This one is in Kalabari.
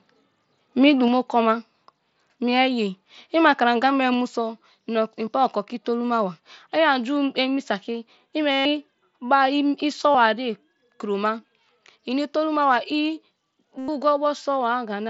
mi dumo konma mie ye. I maikrama anga me mu so in pa okokei toluma ba. I an ju emi saki i weni ba i piki so ba rie k'roma, in i tolumaba i gwobo so bar ' anga